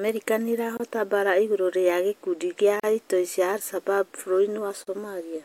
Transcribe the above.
Amerika nĩrahota mbara igũrũ ria gĩkundi gĩa itioi kia Alshabab bũrũri wa Somalia?